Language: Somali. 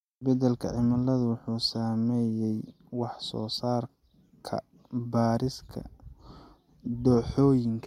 Isbeddelka cimiladu wuxuu saameeyay wax soo saarka bariiska dooxooyinka.